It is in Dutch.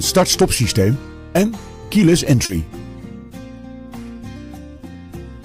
start stop systeem en keyless entry.